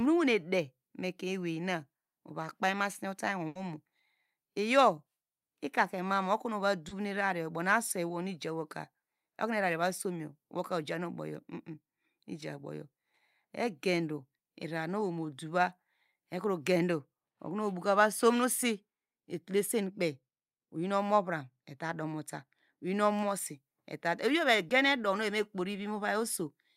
nu owene der mu ekein eweina ovu kpei masene utanywowo omo iyor, ikake mamu okonu ova dov nu iraraye oyl ubow nu aswei wo nu ijawo, okon nu irara iva som yon woka ojan oboyo ija oboyo, egendu ivara nu owei mu dova, eqendu ubow nu owei ovu som nu osi etulesen kpei oyl omovra etadumota, oyi omomosi, ewevu, egen edow nu evame kporivi mu ovai oso,